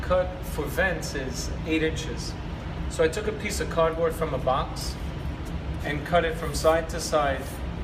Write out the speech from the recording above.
cut for vents is 8 inches. So I took a piece of cardboard from a box and cut it from side to side